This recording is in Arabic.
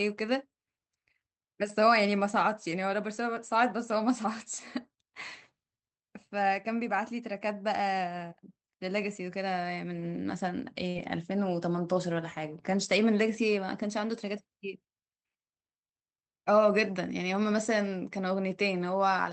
ايه وكده بس هو يعني ما صعدش يعني هو رابر سو- صعد بس هو ما صعدش فكان بيبعت لي تراكات بقى لليجاسي وكده يعني من مثلا ايه 2018 ولا حاجة كانش تقريبا ليجاسي ما كانش عنده تراكات كتير اه جدا يعني هما مثلا كانوا اغنيتين هو على